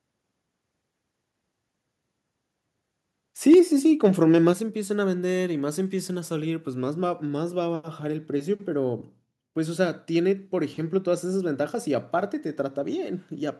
Sí, sí, sí, conforme más empiecen a vender y más empiecen a salir, pues más va, más va a bajar el precio, pero pues, o sea, tiene, por ejemplo, todas esas ventajas y aparte te trata bien y